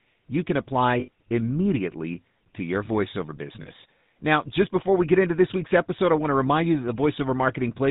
you can apply immediately to your voiceover business. Now, just before we get into this week's episode, I want to remind you that the Voiceover Marketing